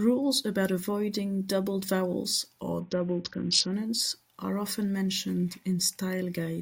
Rules about avoiding doubled vowels or doubled consonants are often mentioned in style guides.